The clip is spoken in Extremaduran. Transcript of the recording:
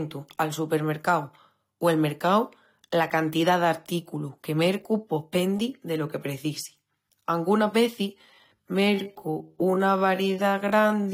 al supermercau o el mercau, la cantidá d'artículus que mercu pos pendi delo que precisi. Angunas vezis mercu una variedá grandi